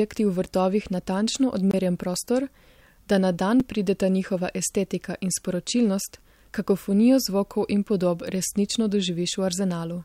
projekti v Vrtovih natančno odmerjen prostor, da na dan prideta njihova estetika in sporočilnost, kakofonijo zvokov in podob resnično doživiš v Arzenalu.